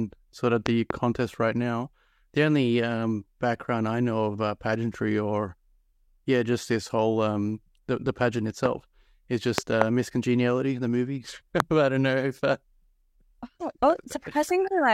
sort of the contest right now. The only um, background I know of uh, pageantry, or yeah, just this whole um, the, the pageant itself, is just uh, Miss Congeniality, the movies. I don't know if. Uh... Oh, oh surprisingly,